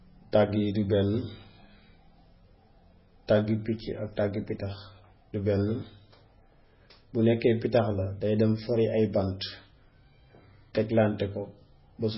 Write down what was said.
tàgg yi du benn tàggi picci ak tàggi pittax du benn. Bu nekkee pittax la day dem fori ay bant teglaante ko ba su